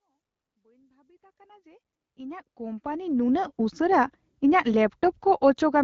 ᱦᱚᱸ ᱵᱟᱹᱧ ᱵᱷᱟᱹᱵᱤᱛ ᱟᱠᱟᱱᱟ ᱡᱮ ᱤᱧᱟᱜ ᱠᱳᱢᱯᱟᱱᱤ ᱱᱩᱱᱟᱹᱜ ᱩᱥᱟᱹᱨᱟ ᱤᱧᱟᱜ ᱞᱮᱯᱴᱚᱯ ᱠᱚ ᱚᱪᱚᱜᱼᱟ